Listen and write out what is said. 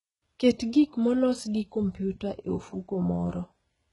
Ket gik molos gi kompyuta e ofuko moro.